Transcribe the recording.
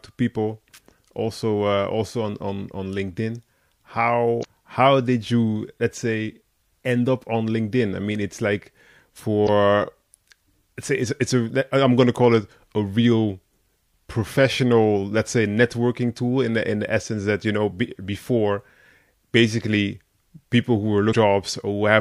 to people, also uh, also on, on on LinkedIn. How how did you let's say end up on LinkedIn? I mean, it's like for let's say it's it's a I'm going to call it a real professional let's say networking tool in the in the essence that you know before basically people who were jobs or who have